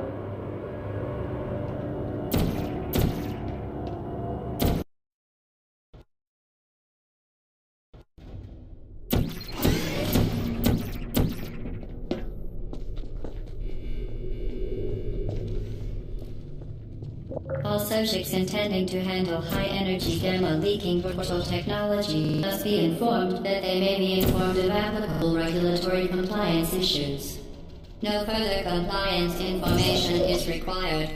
subjects intending to handle high-energy gamma-leaking portal technology must be informed that they may be informed of applicable regulatory compliance issues. No further compliance information is required